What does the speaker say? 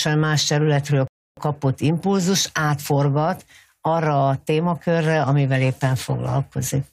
más területről kapott impulzus átforgat arra a témakörre, amivel éppen foglalkozik.